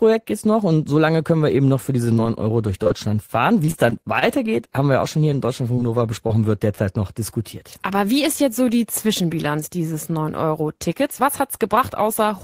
Projekt jetzt noch und so lange können wir eben noch für diese 9 Euro durch Deutschland fahren. Wie es dann weitergeht, haben wir auch schon hier in Deutschland von Nova besprochen, wird derzeit noch diskutiert. Aber aber wie ist jetzt so die Zwischenbilanz dieses 9-Euro-Tickets? Was hat es gebracht außer